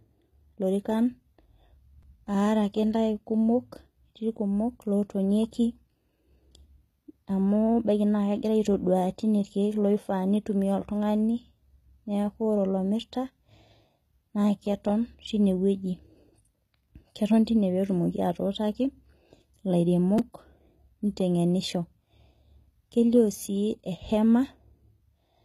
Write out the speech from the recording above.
ilorikaan akeyie kumok lootonieki amu ebaki naa kegirae aitoduaya tineweji irkeek loifaa nitumia oltung'ani. Neeku ore olomirita naa keton timeweji keton tineweji petumoki atuutaki ilairemok niteng'enisho. Kelio sii ehema